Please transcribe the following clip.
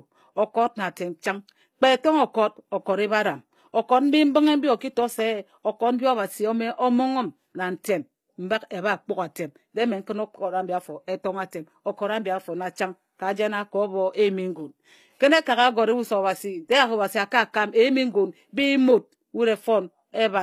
Okot na atem chang kpe e tonghe okot, okot i beram. O kot mbi mbǝnghe mbi o ki to se ee okot mbi Obhasi ome o monghe m ntem m bak e bha kpughe atem dee mme n kǝn okot ambi afo e tonghe atem, okot ambi afo na changka jena, ko obho eyim i ngun. Kǝn e kagha agore wut se Obhasi dee Obhasi a ka kam eyim i ngun bi yim wut e fon ebhan